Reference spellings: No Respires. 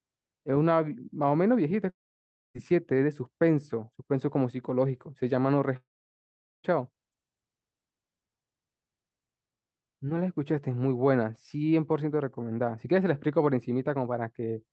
Es una vi- más o menos viejita, es 2017. es de suspenso. Suspenso como psicológico. Se llama No Respires. escuchado? No la escuchaste, es muy buena, Cien por ciento recomendada. Si quieres, se la explico por encimita como para que...